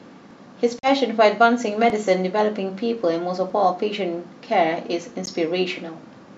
his passion for advancing medicine developing people and most of all patient care is inspirational